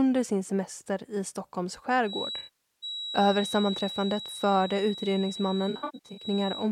under sin semester i Stockholms skärgård. Över sammanträffandet förde utredningsmannen anteckningar